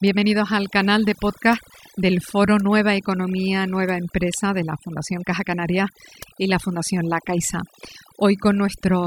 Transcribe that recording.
bienvenidos al canal de podcast del Foro Nueva Economía, Nueva Empresa de la Fundación Caja Canaria y la Fundación La Caixa. Hoy con nuestro